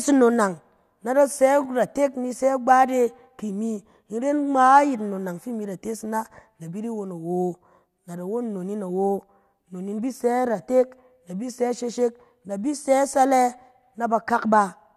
nnon nan, na na sɛ iratek ni sɛ igbatek ki imi, in ren ngma ayɛt nnon nan fin in da tees inan da bi di won awo, na da won nnon in awo. Nnon ‘in bi sɛ iratek, na bi sɛ isheshek, na bi sɛ sale na bakak bá.